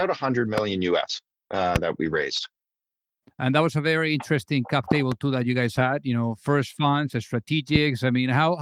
100 million US uh, that we raised. And that was a very interesting cap table too that you guys had. You know, first funds, strategics. I mean, how